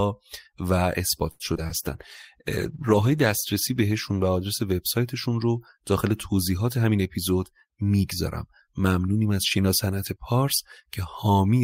و اثبات شده هستند راههای دسترسی بهشون و آدرس وبسایتشون رو داخل توضیحات همین اپیزود میگذارم ممنونیم از شینا صنعت پارس که حامی